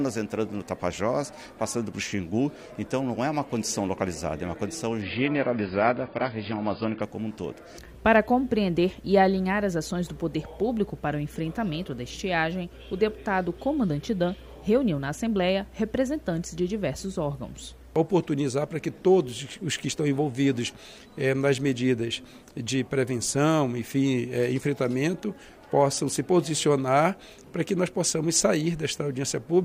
entrando entrando no Tapajós, passando para o Xingu. Então não é uma condição localizada, é uma condição generalizada para a região amazônica como um todo. Para compreender e alinhar as ações do poder público para o enfrentamento da estiagem, o deputado comandante Dan reuniu na Assembleia representantes de diversos órgãos oportunizar para que todos os que estão envolvidos eh, nas medidas de prevenção, enfim, eh, enfrentamento, possam se posicionar para que nós possamos sair desta audiência pública